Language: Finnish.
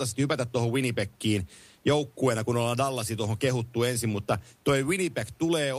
luontaisesti hypätä tuohon Winnipegiin joukkueena, kun ollaan Dallasi tuohon kehuttu ensin, mutta toi Winnipeg tulee